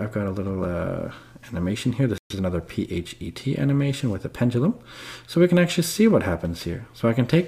I've got a little uh, animation here. This is another PhET animation with a pendulum. So we can actually see what happens here. So I can take